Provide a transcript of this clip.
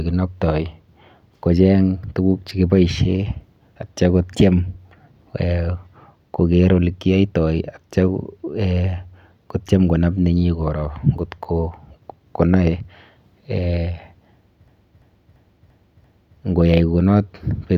olekinoptoi kocheng tuguk chekiboishe atya kotyem eh koker olekiyoitoi atya eh kotyem konap nenyi koro nkot konoe eh nkoyai kou not